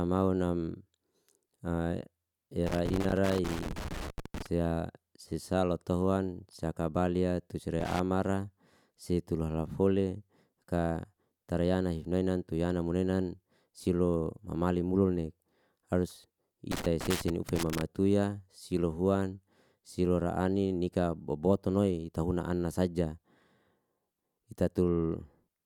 maun ina rai se sesa lotu hoan saka balia tusre amara se tu lalafole ka tara yana hifnainan tu yana monenan silo mamale mulone ite eseseni ufe mama tuya silo huan, silo ra ani nika bobo tonoi tahuna ana saja. Ita tul